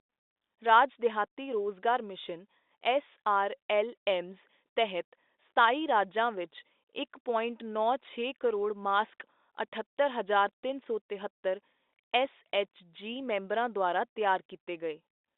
ਰਾਜ ਦਿਹਾਤੀ ਰੁਜ਼ਗਾਰ mission SRLMs ਤਹਿਤ ਸਤਾਈ ਰਾਜਾਂ ਵਿੱਚ ਇੱਕ ਪੋਇੰਟ ਨੌਂ ਛੇ ਕਰੋੜ ਮਾਸਕ ਅਠੱਤਰ ਹਜਾਰ ਤਿੰਨ ਸੌ ਤਹੇਤਰ ਐੱਸਐਚਜੀ ਮੈਂਬਰਾਂ ਦੁਆਰਾ ਤਿਆਰ ਕੀਤੇ ਗਏ।